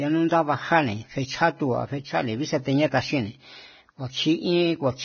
yanú ndá bajáne̱ fechjá tuba̱, fehcjáne̱ bísateñá taxínne̱. Ku̱a̱kji íén, ku̱a̱kji